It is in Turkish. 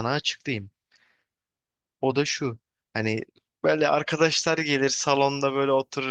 açıklayayım. O da şu. Hani böyle arkadaşlar gelir salonda böyle otururken